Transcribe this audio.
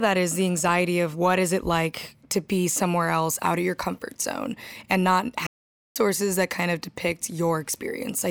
that is the anxiety of what is it like to be somewhere else out of your comfort zone and not resources that kind of depict your experience. I